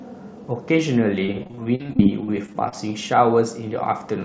occasionally Windy with passing showers in the afternoon